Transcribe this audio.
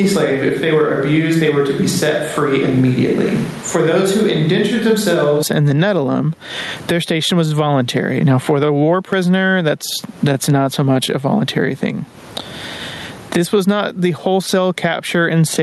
slave, if they were abused, they were to be set free immediately. For those who indentured themselves in the Nettelum, their station was voluntary. Now, for the war prisoner, that's that's not so much a voluntary thing. This was not the wholesale capture and sale